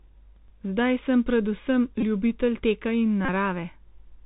Zdaj sem predvsem ljubitelj teka in narave.